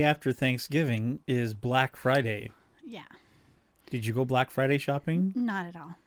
after thanksgiving is black friday yeah did you go black friday shopping not at all